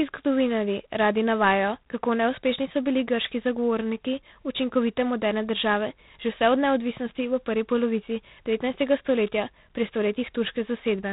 zgodovinarji radi navajajo, kako neuspešni so bili grški zagovorniki učinkovite moderne države že vse od neodvisnosti v prvi polovici devetnajstega stoletja po stoletjih turške zasedbe.